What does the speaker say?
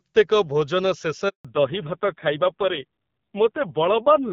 ପ୍ରତ୍ୟେକ ଭୋଜନ ଶେଷରେ ଦହିଭାତ ଖାଇବା ପରେ ମୋତେ ବଳବାନ୍